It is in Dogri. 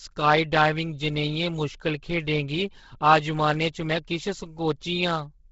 स्काईडाइविंग जनेहियें मुश्कल खेढें गी अजमाने च में किश संकोची आं।